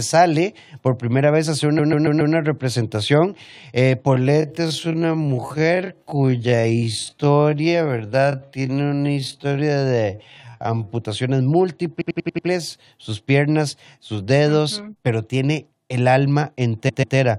sale por primera vez a hacer una representación. Eh, Polet es una mujer cuya historia, ¿verdad? Tiene una historia de amputaciones múltiples, sus piernas, sus dedos, pero tiene el alma entera.